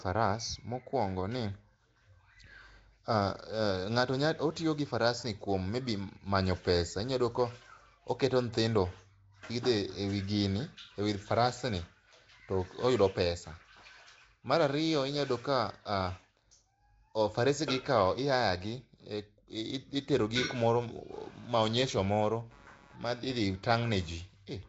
faras mokuongo ni ng'ato nyalo tiyo gi faras e manyo pesa inyalo yudo koketo nyithindo idho ewi gini ewi farsni to oyudo pesa mar ariyo inyalo yudo ka farase gi ihaya gi itero gi kamoro e maonyesh o moro ma idhi tang' ne ji.